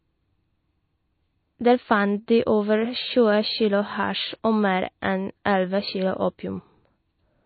Der fant de over 20 kilo hasj og mer enn 11 kilo opium.